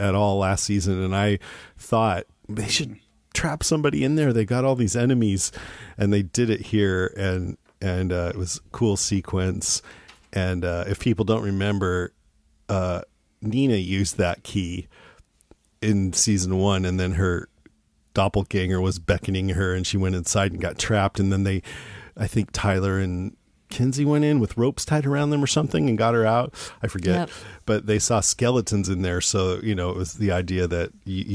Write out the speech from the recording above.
at all last season. And I thought they should trap somebody in there. They got all these enemies, and they did it here. And and uh, it was cool sequence. And uh, if people don't remember, uh, Nina used that key in season one, and then her doppelganger was beckoning her and she went inside and got trapped. And then they, I think Tyler and Kinsey went in with ropes tied around them or something and got her out. I forget, yep. but they saw skeletons in there. So, you know, it was the idea that you,